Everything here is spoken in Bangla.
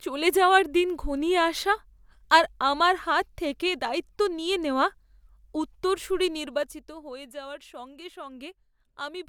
চলে যাওয়ার দিন ঘনিয়ে আসা আর আমার হাত থেকে দায়িত্ব নিয়ে নেওয়া, উত্তরসূরি নির্বাচিত হয়ে যাওয়ার সঙ্গে সঙ্গে আমি